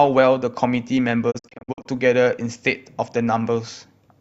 well the committee members can work together instead of the numbers